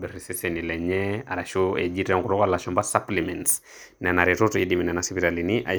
iseseni lenye arashu eji te enkutuk oolashumbu suplememts ,nena retot eidim nena isipitalini